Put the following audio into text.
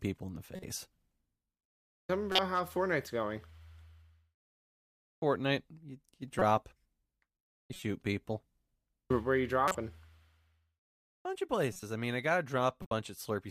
people in the face. Tell me about how Fortnite's going. Fortnite, you you drop, you shoot people. Where, where are you dropping? A bunch of places. I mean, I gotta drop a bunch of Slurpy